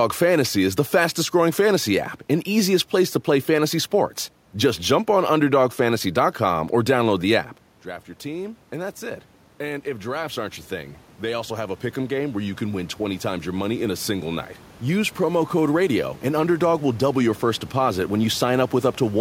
Fantasy is the fastest growing fantasy app and easiest place to play fantasy sports. Just jump on UnderdogFantasy.com or download the app, draft your team, and that's it. And if drafts aren't your thing, they also have a pick'em game where you can win 20 times your money in a single night. Use promo code RADIO, and Underdog will double your first deposit when you sign up with up to